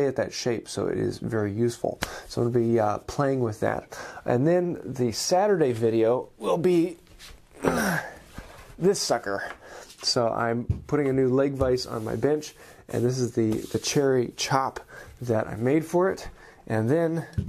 at that shape? So, it is very useful. So, I'm going to be uh, playing with that. And then the Saturday video will be this sucker. So, I'm putting a new leg vise on my bench, and this is the, the cherry chop that I made for it. And then